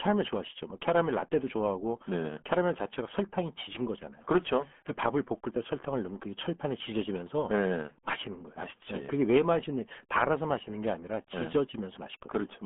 캐러멜 좋아하시죠. 뭐 캐러멜 라떼도 좋아하고 네네. 캐러멜 자체가 설탕이 지진 거잖아요. 그렇죠. 밥을 볶을 때 설탕을 넣으면 그게 철판에 지져지면서 네. 맛있는 거예요. 맛있지. 네. 그게 왜 맛있는 달아서 맛있는 게 아니라 지져지면서 네. 맛있거든요. 그렇죠.